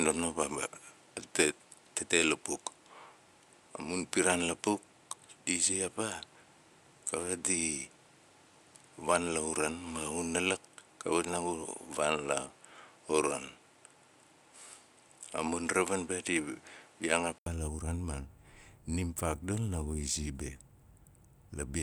nonop a ma wa amun tate tate lapuk. A mun piraan lapuk di izi a paa kawat di a waanda uron ma unalak kawit naagu vaan la uran. A mun ravin be di w- wiyaang a paa la uran ma num faagdal naagu izi be, la